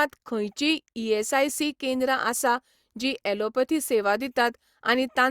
खंयचींय ईएसआयसी केंद्रां आसा जीं ॲलोपथी सेवा दितात आनी